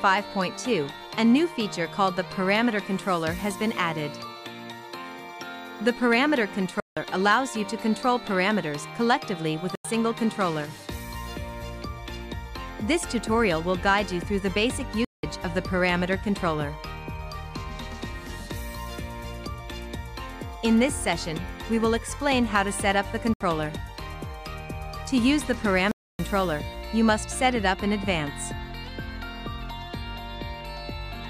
5.2, a new feature called the parameter controller has been added. The parameter controller allows you to control parameters collectively with single controller. This tutorial will guide you through the basic usage of the parameter controller. In this session, we will explain how to set up the controller. To use the parameter controller, you must set it up in advance.